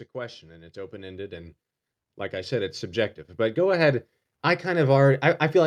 a question and it's open ended and like I said, it's subjective. But go ahead. I kind of already I, I feel like